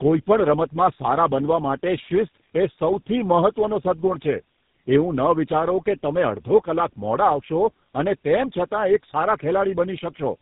કોઈપણ રમતમાં સારા બનવા માટે શિસ્ત એ સૌથી મહત્ત્વનો સદ્ગુણ છે. એવું ન વિચારો કે તમે અડધો કલાક મોડા આવશો અને તેમ છતાં એક સારા ખેલાડી બની શકશો.